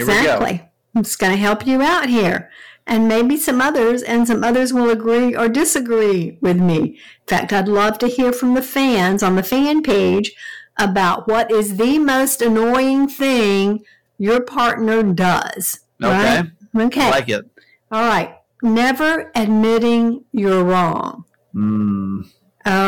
Exactly. It's going to help you out here. And maybe some others, and some others will agree or disagree with me. In fact, I'd love to hear from the fans on the fan page about what is the most annoying thing your partner does. Okay. Right? Okay. I like it. All right never admitting you're wrong. Mm.